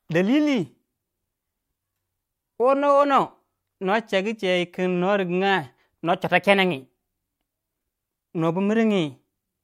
dalili wono wono no cegu cei kin no rigna nor chuata kenej no bu miringi